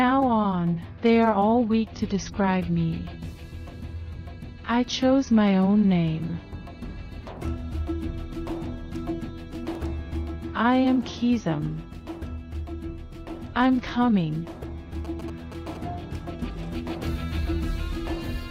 now on, they are all weak to describe me. I chose my own name. I am Kesem. I'm coming.